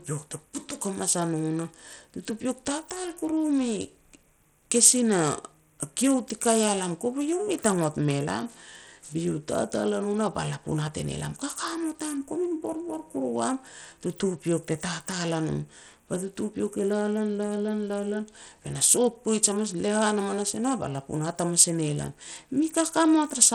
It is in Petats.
te putuk hamas a no nah. Tutupiok e tatal kuru me kisin a kiu ti kaia lam, kove iau mei ta ngot me lam. Be iau e tatal a no nah ba lapun e hat e ne lam", "Kakamot am komin borbor kuru am, tutupiok te tatal a no." Ba tutupiok e la lan, la lan, la lan, be na sot poij hamanas lehan hamanas e nah ba lapun e hat hamas e ne lam. "Mi kaka mua tara sa